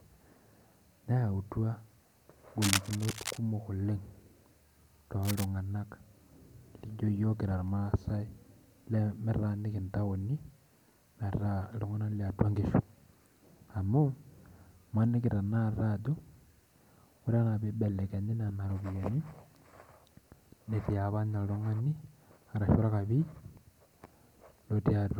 neutua golikinot kumok oleng toltung'anak lijo yiok kira irmaasai lemetaaniki intaoni, metaa iltung'anak liatua nkishu. Amu, imaniki tanakata ajo, ore enaa pibelekenyi nena ropiyiani, netii apa nye oltung'ani, arashu orkapi, lotii atua